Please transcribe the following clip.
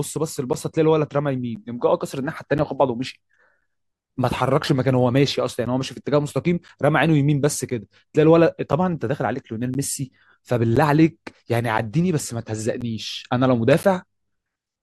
بس البصه تلاقي الولد اترمى يمين يقوم جاي كسر الناحيه التانيه وخد بعضه ومشي ما اتحركش مكانه هو ماشي اصلا يعني هو ماشي في اتجاه مستقيم رمى عينه يمين بس كده تلاقي الولد طبعا انت داخل عليك ليونيل ميسي فبالله عليك يعني عديني بس ما تهزقنيش انا لو مدافع